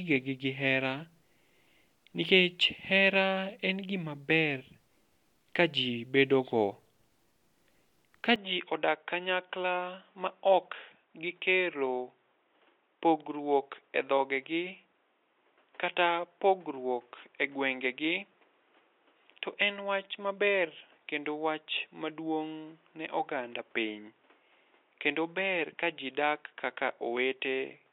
gige gi gi hera. Nikech hera en gima ber ka ji bedo go. Ka ji odak kanyakla ma ok gikelo pogruok e dhogegi, kata pogruok e gwengegi. To en wach maber, kendo wach maduong' ne oganda piny. Kendo ber ka ji dak kaka owete